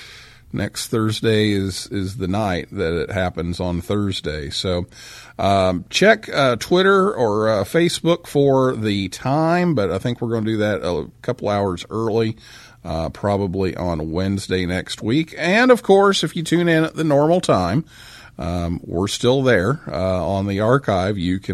next Thursday is is the night that it happens on Thursday. So um, check uh, Twitter or uh, Facebook for the time, but I think we're going to do that a couple hours early. Uh, probably on Wednesday next week. And of course, if you tune in at the normal time, um, we're still there uh, on the archive. You can